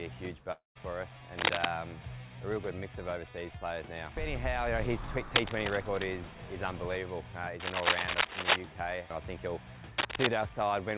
be a huge bonus for us, and um, a real good mix of overseas players now. Benny Howell, you know, his T20 record is is unbelievable. Uh, he's an all-rounder in the UK. I think he'll suit our side when